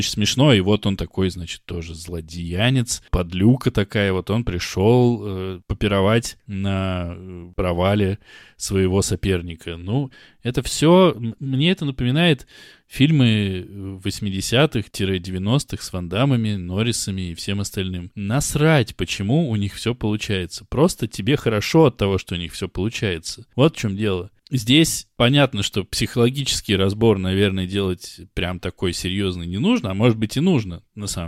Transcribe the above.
очень смешно. И вот он такой, значит, тоже злодеянец, подлюка такая. Вот он пришел э, попировать на э, провале своего соперника. Ну, это все... Мне это напоминает фильмы 80-х-90-х э, с Вандамами, Норрисами и всем остальным. Насрать, почему у них все получается. Просто тебе хорошо от того, что у них все получается. Вот в чем дело. Здесь понятно, что психологический разбор, наверное, делать прям такой серьезный не нужно, а может быть и нужно на самом